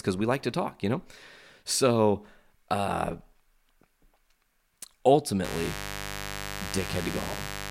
because we like to talk, you know? So uh, ultimately, Dick had to go home.